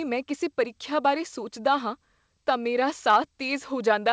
ਮੈਂ ਕਿਸੇ ਪ੍ਰੀਖਿਆ ਬਾਰੇ ਸੋਚਦਾ ਹਾਂ ਤਾਂ ਮੇਰਾ ਸਾਹ ਤੇਜ਼ ਹੋ ਜਾਂਦਾ